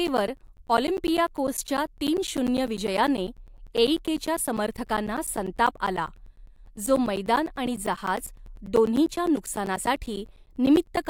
ऑलिम्पियाकोसच्या तीन शून्य विजयाने, एईकेच्या समर्थकांना संताप आला, जो मैदान आणि जहाज दोन्हीच्या नुकसानासाठी निमित्तकारक